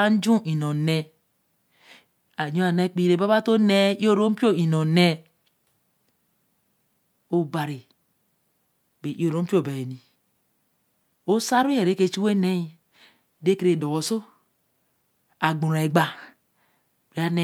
nju nnone anyo ane ekpi mbaba nto nēe ito nropio. nnone obari bei iro mpio bai osaro ye re ke chue ye nei de kere doso agbu reǵba bara ne